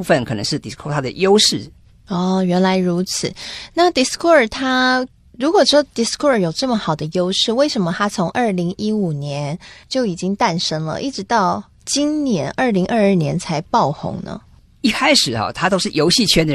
分可能是 Discord 它的优势。哦，原来如此。那 Discord 它如果说 Discord 有这么好的优势，为什么它从二零一五年就已经诞生了，一直到今年二零二二年才爆红呢？一开始哈，它都是游戏圈的